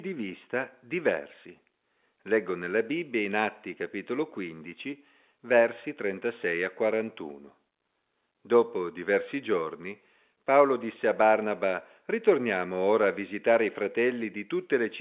di vista diversi. Leggo nella Bibbia in Atti capitolo 15, versi 36 a 41. Dopo diversi giorni, Paolo disse a Barnaba, ritorniamo ora a visitare i fratelli di tutte le